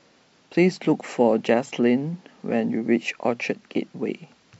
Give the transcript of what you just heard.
please look for Jazlyn when you reach Orchard Gateway